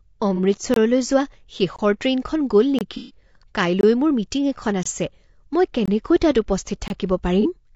অমৃতসৰলৈ যোৱা শেষৰ ট্ৰেইনখন গ'ল নেকি? কাইলৈ মোৰ মিটিং এখন আছে, মই কেনেকৈ তাত উপস্থিত থাকিব পাৰিম?